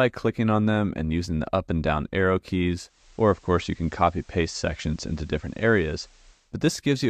by clicking on them and using the up and down arrow keys. Or, of course, you can copy paste sections into different areas. But this gives you